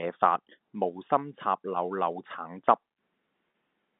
發，無心插柳柳橙汁